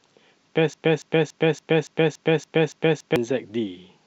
Peso N Z D